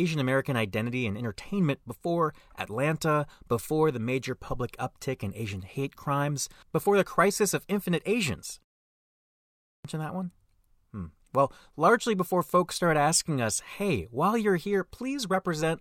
Asian American identity and entertainment before Atlanta, before the major public uptick in Asian hate crimes, before the crisis of infinite Asians. Too mention that one? Hmm. Well, largely before folks start asking us, hey, while you're here, please represent